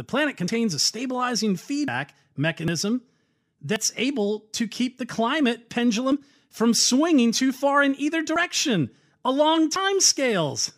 planet contains a stabilizing feedback mechanism that's able to keep the climate pendulum from swinging too far in either direction along time scales.